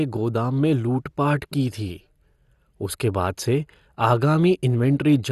गोदाम में लूटपाट की थी, उसके बाद से आगामी इन्वेंट्री